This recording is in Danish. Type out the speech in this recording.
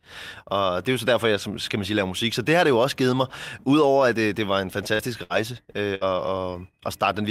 og det er jo så derfor, jeg skal man sige, laver musik. Så det har det jo også givet mig. Udover at det, det var en fantastisk rejse øh, og, og, at starte den